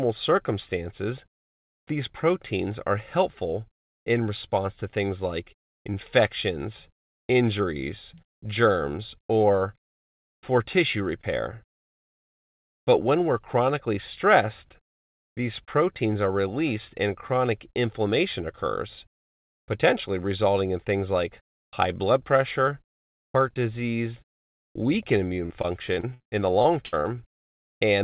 circumstances, these proteins are helpful in response to things like infections, injuries, germs, or for tissue repair. But when we're chronically stressed, these proteins are released and chronic inflammation occurs, potentially resulting in things like high blood pressure, heart disease, weakened immune function in the long term, and